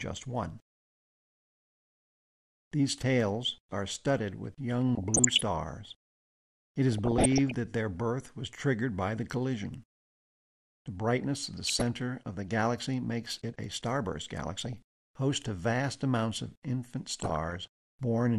just one. These tails are studded with young blue stars. It is believed that their birth was triggered by the collision. The brightness of the center of the galaxy makes it a starburst galaxy, host to vast amounts of infant stars born